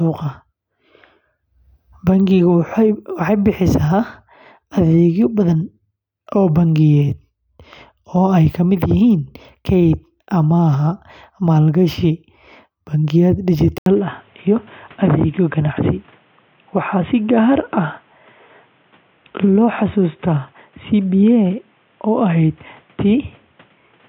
suuqa ah. waxay bixisaa adeegyo badan oo bangiyeed oo ay ka mid yihiin kayd, amaah, maalgashi, bangiyada dhijitaalka ah, iyo adeegyo ganacsi. Waxaa si gaar ah loo xasuustaa CBA oo ahayd tii